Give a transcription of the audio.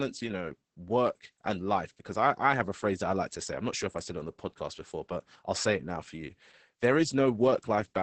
balance, you know, work and life? Because I, I have a phrase that I like to say. I'm not sure if I said it on the podcast before, but I'll say it now for you. There is no work life